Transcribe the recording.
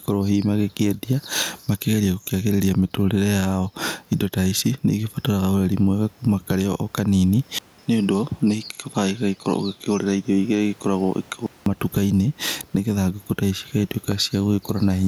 hihi magĩkĩendia makĩgerie mĩtũrĩre yao. Indo ta ici nĩ igĩbataraga ũreri mwega kuma karĩ o kanini nĩ ũndũ nĩkaba ĩgagĩkorwo ũgĩkĩgũrĩra irio irĩa igĩkoragwo ikĩgũrwo matuka-inĩ nĩgetha ngũkũ ta ici ĩgagĩtuĩka cia gũgĩkũra na